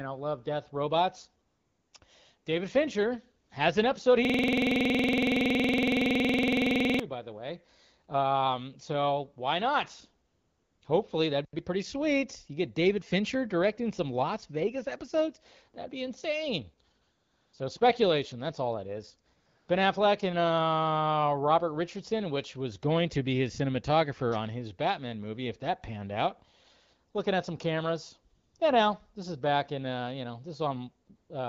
know Love Death Robots, David Fincher has an episode he too, by the way. Um, so why not? Hopefully that'd be pretty sweet. You get David Fincher directing some Lost Vegas episodes. That'd be insane. So speculation, that's all that is. Ben Affleck and uh, Robert Richardson, which was going to be his cinematographer on his Batman movie, if that panned out. Looking at some cameras. Yeah, now this is back in uh, you know this is on